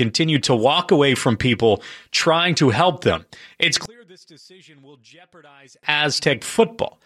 continue to walk away from people trying to help them. It's clear this decision will jeopardize Aztec football.